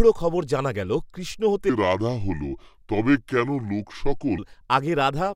নিগূঢ়খবর জানা গেল, কৃষ্ণ হতে রাধা হলো, তবে কেন লোক সকল, আগে রাধা